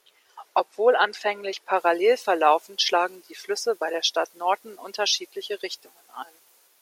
Obwohl anfänglich parallel verlaufend, schlagen die Flüsse bei der Stadt Norton unterschiedliche Richtungen ein.